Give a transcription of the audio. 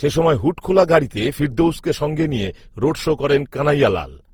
সে সময় হুডখোলা গাড়িতে ফেরদৌসকে সঙ্গে নিয়ে রোড শো করেন কানাইয়ালাল